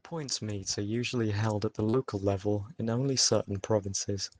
All-points meets are usually held at the local level in only certain provinces.